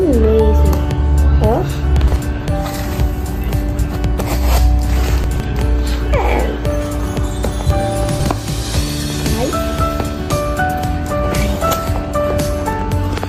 mesmo. Ó.